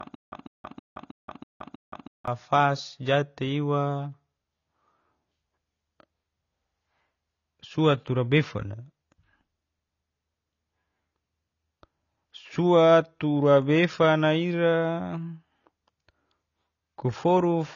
fas jat'te iwa, suat tura befana. Suat tura befana ira kaforu